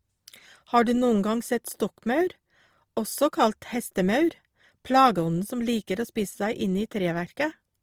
Har du noen gang sett stokkmaur, også kalt hestemaur, plageånden som liker å spise seg inn i treverket?